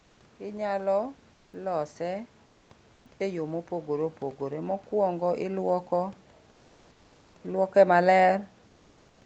Inyalo lose e yo mopogore opogore. Mokuongo iluoko, iluoke maler,